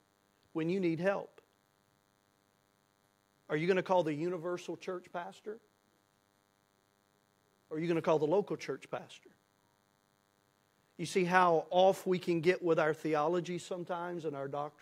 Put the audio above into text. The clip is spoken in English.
when you need help? Are you going to call the universal church pastor? Or are you going to call the local church pastor? You see how off we can get with our theology sometimes and our doctrine